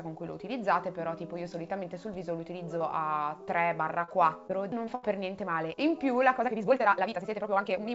con cui lo utilizzate, però tipo io solitamente sul viso lo utilizzo a 3-4, non fa per niente male. In più la cosa che vi svolterà la vita, se siete proprio anche un minimo